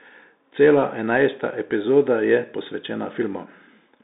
Cela enajsta epizoda je posvečena filmu.